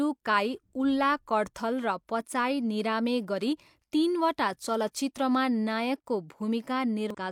काई, उल्ला कडथल र पचाई निरामे गरी तिनवटा चलचित्रमा नायकको भूमिका निर्वाह गरेका